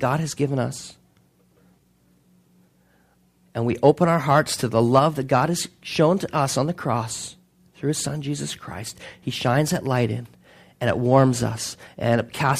God has given us and we open our hearts to the love that God has shown to us on the cross through his son Jesus Christ, he shines that light in and it warms us and it casts